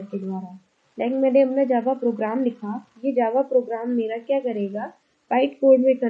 के द्वारा लाइक मैंने अपना जावा प्रोग्राम लिखा ये जावा प्रोग्राम मेरा क्या करेगा बाइट कोड में